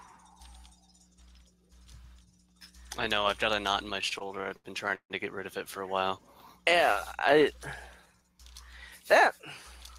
I know. I've got a knot in my shoulder. I've been trying to get rid of it for a while. Yeah, I. That.